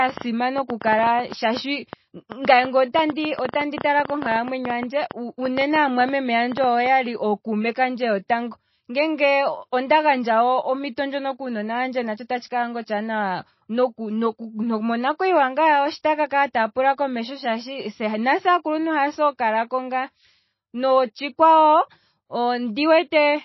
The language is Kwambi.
tsha simana okukala shaashi, ngaye nge otandi otandi tala konkalamwenyo handje, uunene aamwameme yandje oyo yali ookuume kandje yotango, ngenge onda gandja ompito ndjono kuunona wandje natsho ota tshikala ngaa otshaanawa noku noku nomo nakwiiwa ngaa hawo shi taa kakala taa pula komesho shaashi se nase aakuluntu hase ookalako ngaa, notshi kwawo ondi wete